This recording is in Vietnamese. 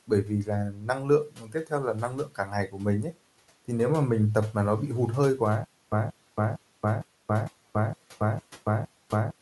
Bởi vì là năng lượng, tiếp theo là năng lượng cả ngày của mình ấy. Thì nếu mà mình tập mà nó bị hụt hơi quá